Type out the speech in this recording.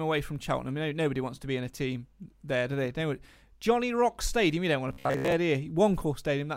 away from Cheltenham. nobody wants to be in a team there, do they? Nobody, Johnny Rock Stadium. You don't want to play there, do you? One Call Stadium.